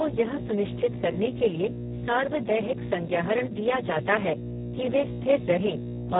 को यह सुनिश्चित करने के लिए सार्वदैहिक संज्ञाहरण दिया जाता है कि वे स्थिर रहें